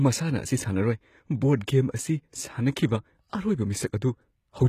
ꯃꯁꯥꯟꯅ ꯑꯁꯤ ꯁꯥꯟꯅꯔꯣꯏ꯫ ꯕꯣꯔꯗ ꯒꯦꯝ ꯑꯁꯤ ꯁꯥꯟꯅꯈꯤꯕ ꯑꯔꯣꯏꯕ ꯃꯤꯁꯛ ꯑꯗꯨ